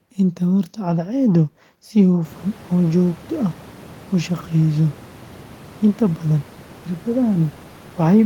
in tamarta cadceeddu si hufan oo joogto ah u shaqeyso. Inta badan shirkadahani waxay